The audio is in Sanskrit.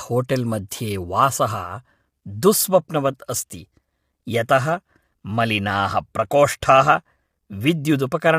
होटेल्मध्ये वासः दुःस्वप्नवद् अस्ति यतः मलिनाः प्रकोष्ठाः, विद्युदुपकरणानि